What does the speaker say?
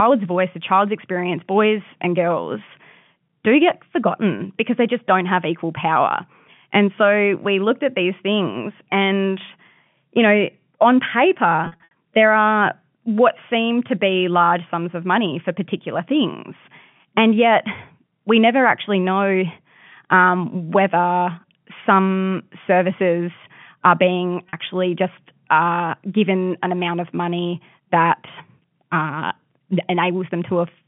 child's voice, the child's experience, boys and girls do get forgotten because they just don't have equal power. And so we looked at these things, and, you know, on paper, there are what seem to be large sums of money for particular things. And yet, we never actually know um, whether some services are being actually just are given an amount of money that uh, enables them to,